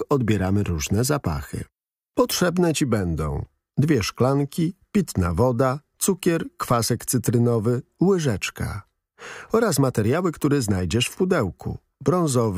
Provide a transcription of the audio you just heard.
odbieramy różne zapachy. Potrzebne Ci będą dwie szklanki, pitna woda, cukier, kwasek cytrynowy, łyżeczka oraz materiały, które znajdziesz w pudełku. Brązowy